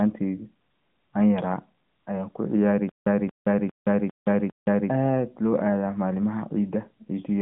yaranteydi aan yaraa ayaanku ciyaari aad loo aadaa malimaha ciidda